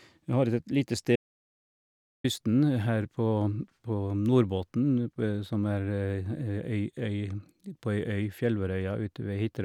Vi har oss et lite sted kysten her på m på Nordbotten utp som er øy øy utpå ei øy, Fjellværøya, ute ved Hitra.